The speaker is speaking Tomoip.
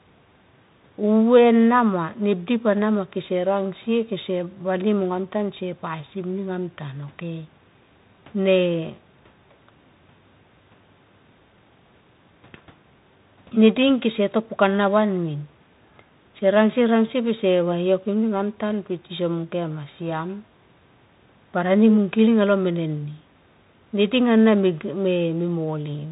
uve nama nepdip ana ma kese rang sie kese balie mongam tan se pasim ni ngamtan. Ok ne ding kese to pukana van min se rang sie pe se va hiokim ni ngam tan pe tiso mung komia ma siam bara ni mung kiling alo mene ni neding ana me mole